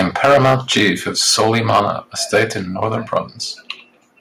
paramount chief of Solimana, a state in Northern Province.